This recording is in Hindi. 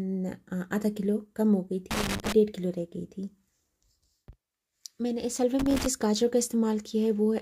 आधा किलो कम हो गई थी यानी कि डेढ़ किलो रह गई थी मैंने इस हलवे में जिस गाजर का इस्तेमाल किया है वो है